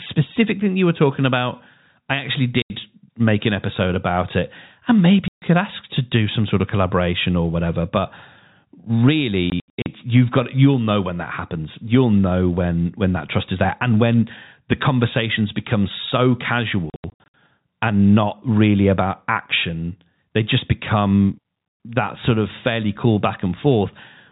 specific thing you were talking about, I actually did make an episode about it. And maybe could ask to do some sort of collaboration or whatever. But really it's you've got you'll know when that happens you'll know when when that trust is there and when the conversations become so casual and not really about action they just become that sort of fairly cool back and forth